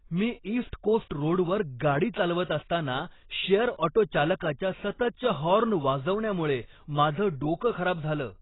मी east coast रोडवर गाडी चालवत असताना शेअर ऑटो चालकाच्या सततच्या हॉर्न वाजवण्यामुळे माझं डोकं खराब झालं.